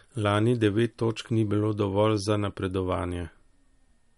Lani devet točk ni bilo dovolj za napredovanje.